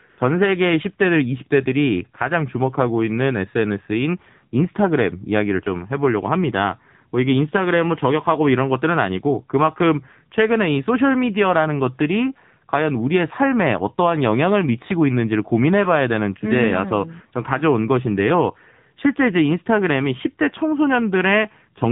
전 세계 10대들, 20대들이 가장 주목하고 있는 SNS인 인스타그램 이야기를 좀 해보려고 합니다. 뭐 이게 인스타그램을 저격하고 뭐 이런 것들은 아니고 그만큼 최근에 이 소셜미디어라는 것들이 과연 우리의 삶에 어떠한 영향을 미치고 있는지를 고민해봐야 되는 주제여서 음. 좀 가져온 것인데요. 실제 이제 인스타그램이 10대 청소년들의